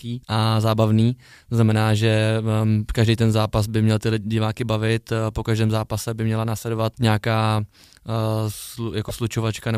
a zábavný. To znamená, že ehm, každý ten zápas by měl ty diváky bavit, eh, po každém zápase by měla následovat nějaká Eh, slu, jako slučovačka